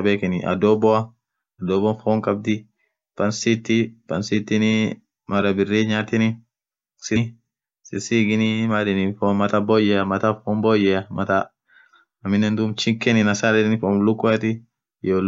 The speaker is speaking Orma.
bekheni adhoboa adhobon fonn khabdhii pansit pansitin mara biri nyatheni sisighi sisighinii fonn mathaa boyye mathaa fonn boyye aminen chicken inaa sal yedheni fonnum lukuati iyoo